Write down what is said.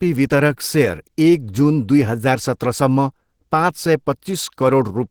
वितरक सेयर एक जुन दुई हजार सत्रसम्म पाँच सय पच्चिस करोड